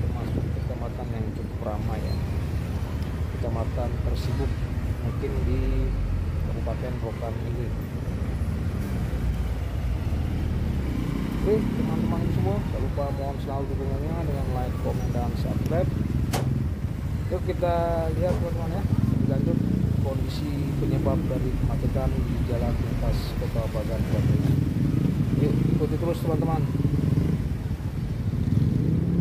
kecamatan yang cukup ramai ya kecamatan tersibuk mungkin di Kabupaten Rokan ini Oke teman-teman semua Jangan lupa mohon selalu dukungannya Dengan like, komen, dan subscribe Yuk kita lihat teman-teman ya Lanjut kondisi penyebab dari kemacetan Di jalan lintas kota Bagan Yuk ikuti terus teman-teman